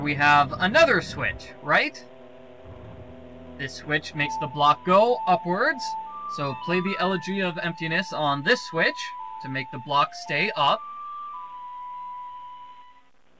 we have another switch, right? This switch makes the block go upwards, so play the Elegy of Emptiness on this switch to make the block stay up.